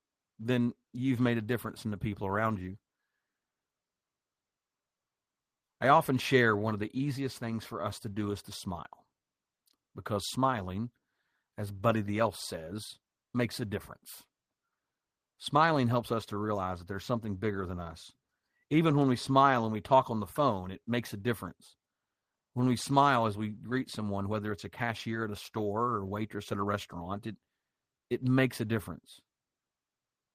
then you've made a difference in the people around you. I often share one of the easiest things for us to do is to smile because smiling, as Buddy the Elf says, makes a difference. Smiling helps us to realize that there's something bigger than us. Even when we smile and we talk on the phone, it makes a difference. When we smile as we greet someone, whether it's a cashier at a store or a waitress at a restaurant, it, it makes a difference